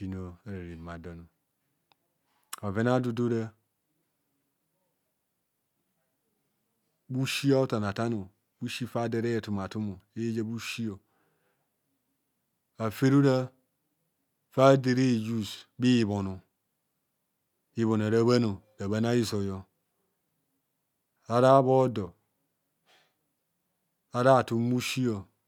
no ara rema don. Bhoven a dudu ora bhusi athan athan. Ara bhoodo ara thum bhusi.